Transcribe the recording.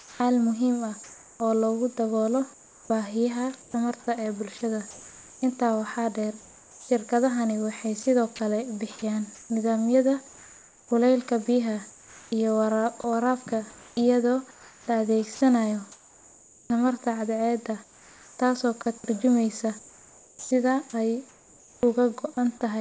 xal muhiim ah oo lagu daboolo baahiyaha tamarta ee bulshada. Intaa waxaa dheer, shirkadahani waxay sidoo kale bixiyaan nidaamyada kuleylka biyaha iyo waraabka iyadoo la adeegsanayo tamarta cadceedda, taasoo ka tarjumaysa sida ay uga go’an tahay